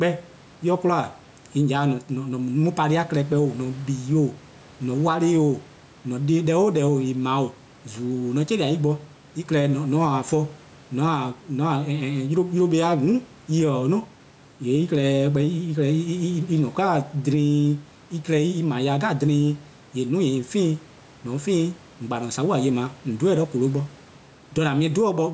:mor en 'klon :yee' :on :ya 'de :an-a' mo-: pa-deh+-a klehkpeh, :an-a' buh+buh+ 'o-:, :an-' 'wla+ '-:, :an-a' deh 'o deh :on 'ble-a 'o-:, :zuu: :mor :on 'cheh-dih 'de en bo, en klehkpeh :mor :on taa :forn :mor :on :taa 'yluh buh+ :mm'-a no, :yee' en klehkpeh, en klehkpeh en no dleen deh 'jeh, en klehkpeh en ma-dih deh 'jeh dleen, :yee' :on 'duo:-ih :on fean-ih 'weh :yee' :mor :on 'fean-ih :yee' :on kpa :an-a' sobo'-deh :on dhe-eh dih 'de kolo bo, 'do :dha :an mu-dh dih